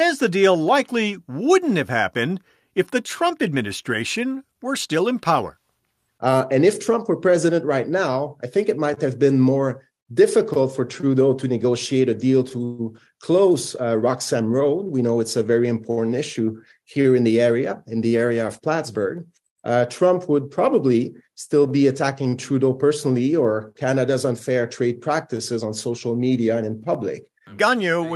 says the deal likely wouldn't have happened if the Trump administration were still in power. Uh, and if Trump were president right now, I think it might have been more difficult for Trudeau to negotiate a deal to close uh, Roxham Road. We know it's a very important issue here in the area, in the area of Plattsburgh uh, Trump would probably still be attacking Trudeau personally or Canada's unfair trade practices on social media and in public. Gagnon